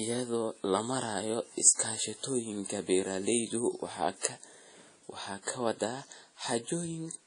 Iyadoo loo marayo iskaashatooyinka, beeralaydu waxay ka wada xaajoon